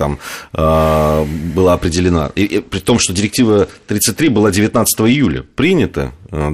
там а, была определена. И, и, при том, что директива 33 была 19 июля принята, э,